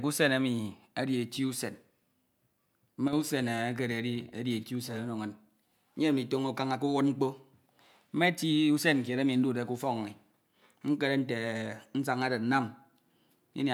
k'usen eke edi eti use me usen ekedidi edi eti usen ono inn. nyem nditono kana k'usud mkpo. me ti usen kied emi ndude k'ufok inni nkere tutu nte nsanade nnam